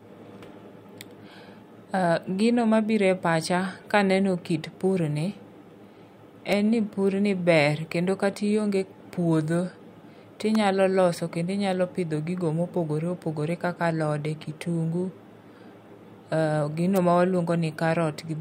Gino mabire e pacha ka aneno kit pur ni, en ni pur ni ber. Kendo kata ionge puodho to inyalo loso, kendo inyalo pidho gigo mopogore opogore kaka alode, kitungu, um gino ma waluongo ni carrot gi